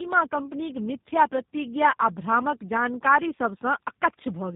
बीमा कंपनीक मिथ्या प्रतिज्ञा आ भ्रामक जानकारी सभसँ अकच्छ भऽ